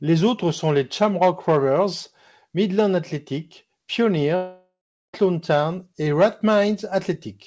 Les autres sont les Shamrock Rovers, Midland Athletic, Pioneers, Athlone Town et Rathmines Athletic.